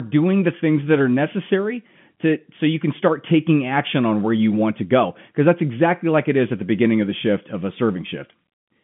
doing the things that are necessary to so you can start taking action on where you want to go because that's exactly like it is at the beginning of the shift of a serving shift.